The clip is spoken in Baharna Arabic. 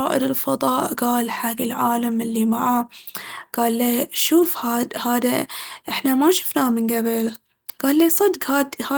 رائد الفضاء قال حق العالم اللي معه، قال له شوف هاذ- هذا إحنا ما شفناه من قبل. قال لي صدق ه-